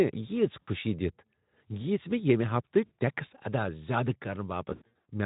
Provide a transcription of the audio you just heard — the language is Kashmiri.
ییژ خوشی دِتھ ییژ مےٚ ییٚمہ ہفتہٕ ٹیکس ادا زیادٕ کرنہٕ باپت